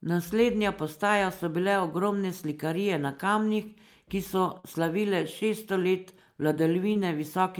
Naslednja postaja so bile ogromne slikarije na kamnih, ki so slavile šeststo let vladavine visokih